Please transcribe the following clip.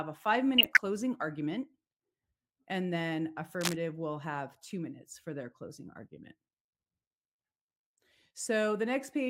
a five minute closing argument. And then affirmative will have two minutes for their closing argument. So the next page